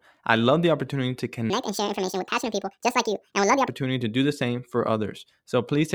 I love the opportunity to connect and share information with passionate people just like you, and would love the opportunity to do the same for others. So please